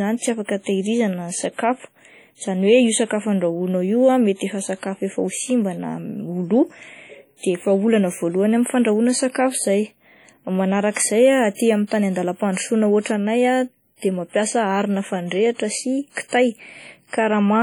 izany tsy afaka tehirizana ny sakafo izany hoe io sakafo andrahoanao io ah mety efa sakafo efa ho simba na ho lo de efa olana voalohany amin'ny fandrahoana sakafo izay, ny manarak'izay ah aty amin'ny tany an-dalam-pandrosoana ohatranay ah de mampiasa arina fandrehitra sy kitay, ka raha